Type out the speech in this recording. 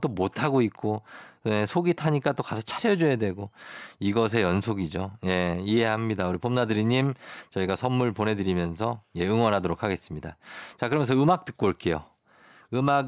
또 못하고 있고 예, 속이 타니까 또 가서 차려줘야 되고 이것의 연속이죠. 예, 이해합니다. 우리 봄나들이님 저희가 선물 보내드리면서 예, 응원하도록 하겠습니다. 자, 그러면서 음악 듣고 올게요. 음악은